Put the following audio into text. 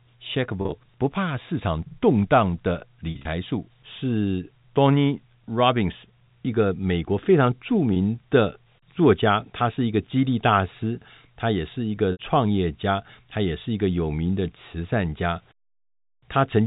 Unshakable》，不怕市场动荡的理财术，是 Donny Robbins，一个美国非常著名的作家。他是一个激励大师，他也是一个创业家，他也是一个有名的慈善家。他曾